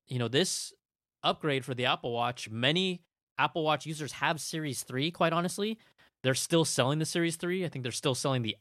you know, this upgrade for the Apple Watch, many Apple Watch users have Series 3, quite honestly. They're still selling the Series 3. I think they're still selling the